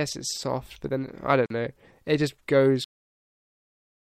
guess it's soft, but then I don't know. It just goes